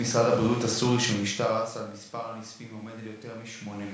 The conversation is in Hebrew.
משרד הבריאות הסורי של משטר אסל, מספר הנספים עומד על יותר מ-800,